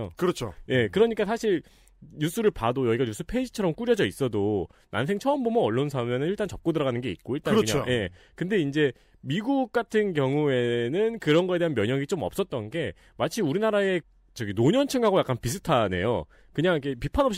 그렇죠. 예, 그러니까 사실 뉴스를 봐도 여기가 뉴스 페이지처럼 꾸려져 있어도 난생 처음 보면 언론사 하면 일단 접고 들어가는 게 있고 일단 그렇죠. 그냥 예. 근데 이제 미국 같은 경우에는 그런 거에 대한 면역이 좀 없었던 게 마치 우리나라의 저기 노년층하고 약간 비슷하네요. 그냥 이렇게 비판 없이